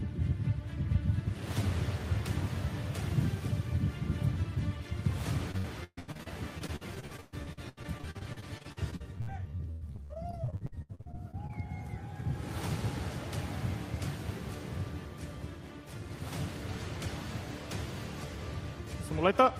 like that.